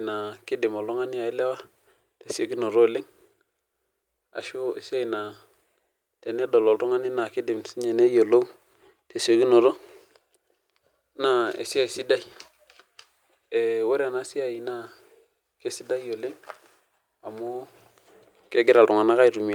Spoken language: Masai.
na kidim oltungani ailewa tesiokinoto oleng ashu esiai na tenedol oltungani na kidim neyiolou tesiokinoto na esiai esidai oleng amu kegira ltunganak aitumia